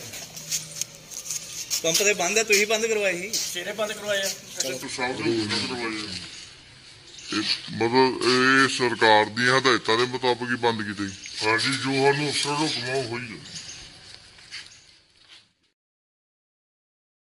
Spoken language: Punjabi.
ਪੰਪ ਤੇ ਬੰਦ ਹੈ ਤੁਸੀਂ ਬੰਦ ਕਰਵਾਏ ਸੀ ਸਵੇਰੇ ਬੰਦ ਕਰਵਾਇਆ ਐਸਐਸਓ ਸਾਹਿਬ ਦੇ ਹੁਕਮ ਆ ਇਹ ਮਤਲਬ ਇਹ ਸਰਕਾਰ ਦੀਆਂ ਹਦਾਇਤਾਂ ਦੇ ਮੁਤਾਬਕ ਹੀ ਬੰਦ ਕੀਤੇ ਹਾਂਜੀ ਜੋ ਸਾਨੂੰ ਅਫਸਰ ਹੁਕਮ ਹੋਈ ਹੈ